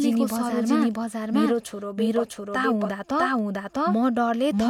दिल्लीको सरोजिनी बजारमा मेरो छोरो बेपत्ता हुँदा त म